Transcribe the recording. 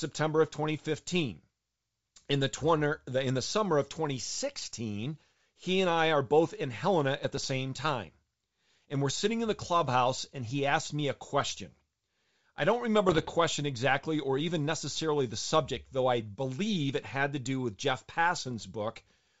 September of 2015. In the, 20, in the summer of 2016, he and I are both in Helena at the same time. And we're sitting in the clubhouse, and he asked me a question. I don't remember the question exactly or even necessarily the subject, though I believe it had to do with Jeff Passan's book,